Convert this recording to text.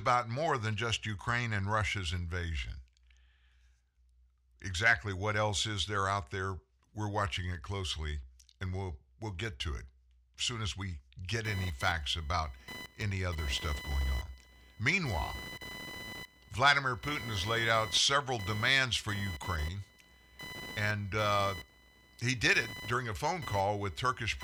about more than just Ukraine and Russia's invasion. Exactly what else is there out there? We're watching it closely, and we'll we'll get to it as soon as we get any facts about any other stuff going on. Meanwhile, Vladimir Putin has laid out several demands for Ukraine, and uh, he did it during a phone call with Turkish